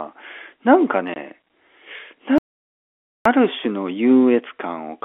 はなんかねなある種の優越感を